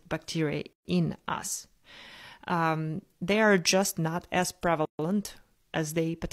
bacteria in us. Um, they are just not as prevalent as they